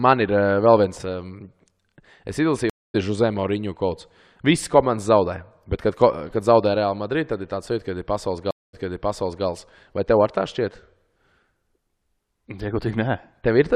Man ir uh, vēl viens, um, es izlasīju, ir Žuzē Mauriņu kolts. Visas komandas zaudē, bet kad, ko, kad zaudē Real Madrid, tad ir tāds vieta, kad ir pasaules gals. Vai tev ar tā šķiet? Diegu, tik nē. Tev ir tā,